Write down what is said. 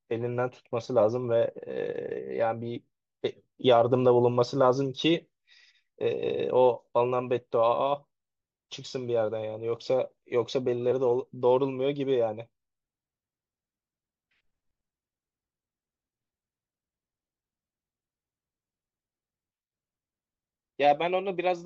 elinden tutması lazım ve e, yani bir e, yardımda bulunması lazım ki e, o alınan beddua çıksın bir yerden yani yoksa yoksa belleri de doğrulmuyor gibi yani. Ya ben onu biraz